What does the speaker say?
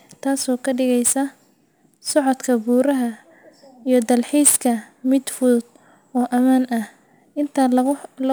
taasoo ka dhigaysa socodka buuraha iyo dalxiiska mid fudud oo ammaan ah. Inta lagu